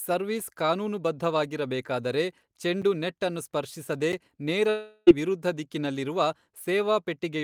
service ಕಾನೂನುಬದ್ಧವಾಗಿರಬೇಕಾದರೆ, ಚೆಂಡು net ಅನ್ನು ಸ್ಪರ್ಶಿಸದೇ ನೇರವಾಗಿ ವಿರುದ್ಧ ದಿಕ್ಕಿನಲ್ಲಿರುವ ಸೇವಾ ಪೆಟ್ಟಿಗೆಯೊಳಗೆ